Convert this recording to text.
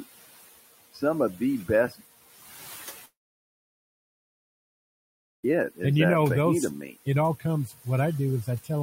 some of the best. get, and you know those. Meat. It all comes. What I do is I tell